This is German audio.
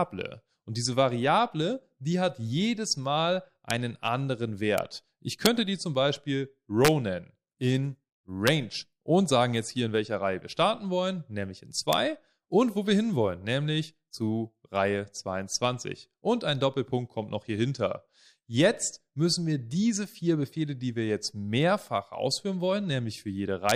Und diese Variable, die hat jedes Mal einen anderen Wert. Ich könnte die zum Beispiel row nennen in range und sagen jetzt hier, in welcher Reihe wir starten wollen, nämlich in 2 und wo wir hinwollen, nämlich zu Reihe 22. Und ein Doppelpunkt kommt noch hier hinter. Jetzt müssen wir diese vier Befehle, die wir jetzt mehrfach ausführen wollen, nämlich für jede